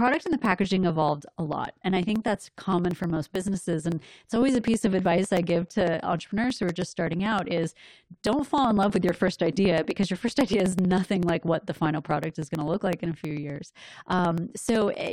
product and the packaging evolved a lot. And I think that's common for most businesses. And it's always a piece of advice I give to entrepreneurs who are just starting out is don't fall in love with your first idea because your first idea is nothing like what the final product is going to look like in a few years. Um, so eh,